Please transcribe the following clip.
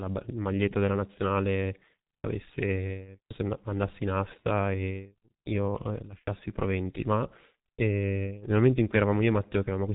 la, maglietta della nazionale avesse, andasse in asta e io eh, lasciassi i proventi, ma eh, nel momento in cui eravamo io e Matteo che avevamo